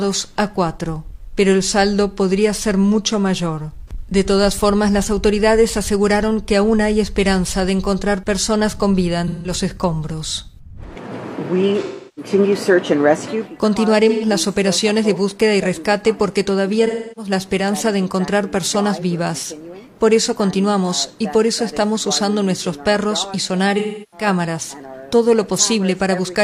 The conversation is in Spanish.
a cuatro, pero el saldo podría ser mucho mayor. De todas formas, las autoridades aseguraron que aún hay esperanza de encontrar personas con vida entre los escombros. Continuaremos las operaciones de búsqueda y rescate porque todavía la esperanza de encontrar personas vivas. Por eso continuamos y por eso estamos usando nuestros perros y sonares cámaras, todo lo posible para buscar